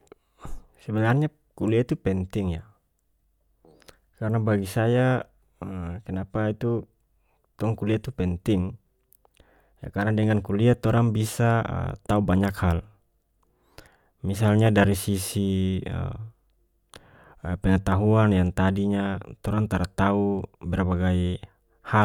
sebenarnya kuliah itu penting yah karena bagi saya kenapa itu tong kuliah itu penting ya karena dengan kuliah torang bisa tau banyak hal misalnya dari sisi pengetahuan yang tadinya torang tara tau berbagai hal